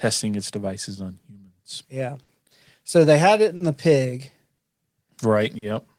testing its devices on humans. Yeah. So they had it in the pig. Right. Yep.